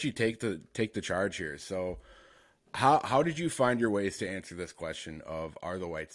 you take the take the charge here. So, how how did you find your ways to answer this question of are the White